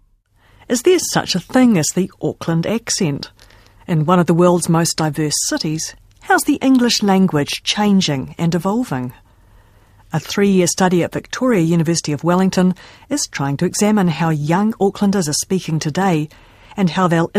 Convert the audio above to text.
Is there such a thing as the Auckland accent? In one of the world's most diverse cities, how's the English language changing and evolving? A three year study at Victoria University of Wellington is trying to examine how young Aucklanders are speaking today and how they'll